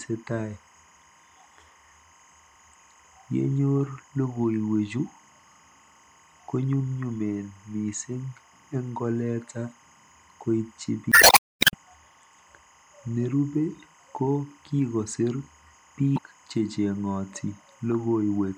taai yenyor lokoiwechu konyumyumen missing' ingoleta koityi bik nerube kokikosir bik chechengoti lokoiwek